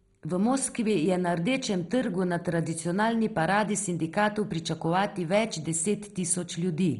V Moskvi je na Rdečem trgu na tradicionalni paradi sindikatov pričakovati več deset tisoč ljudi.